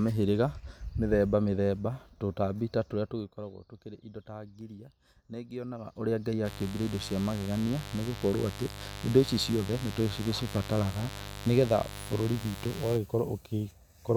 mĩhĩrĩga mĩthemba mĩthemba, tũtambi ta tũrĩa tũkoragwo tũkĩrĩ indo ta ngiria nĩngĩona ũrĩa Ngai akĩũmbire indo ciamagegania nĩgũkorwo atĩ indo ici ciothe nĩtũcibataraga nĩgetha bũrũri witũ ũgagĩkorwo